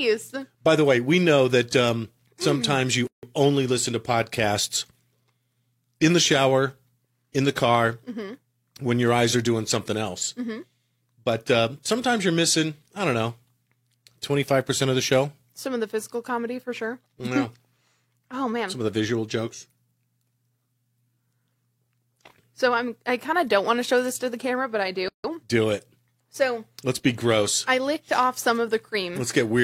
nice. By the way, we know that um, sometimes mm. you only listen to podcasts in the shower, in the car, mm-hmm. when your eyes are doing something else. Mm-hmm. But uh, sometimes you're missing, I don't know, 25% of the show. Some of the physical comedy for sure. No. oh, man. Some of the visual jokes. So I'm I kind of don't want to show this to the camera, but I do. Do it. So let's be gross. I licked off some of the cream. Let's get weird